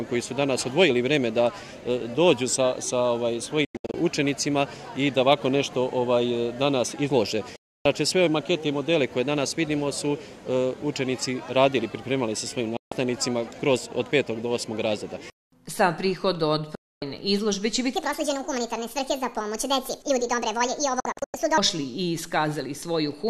koji su danas odvojili vreme da e, dođu sa ovaj, svojim e, učenicima i da ovako nešto ovaj, e, danas izlože. Inače, sve ove makete i modele koje danas vidimo su učenici radili, pripremali sa svojim nastavnicima kroz od petog do osmog razreda sam prihod od prodajne izložbe će biti prosleđen u humanitarne svrhe za pomoć deci. Ljudi dobre volje i ovoga puta su došli i iskazali svoju